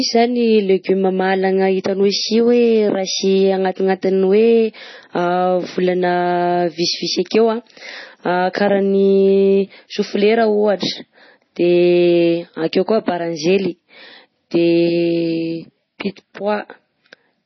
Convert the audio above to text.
zany légumes mahalagna hitanao sy hoe raha tsy agnatignatin'ny hoe a volana visivisy akeo a: karan'ny chou-fleur ohatra, de akeo koà baranjely, de petit pois,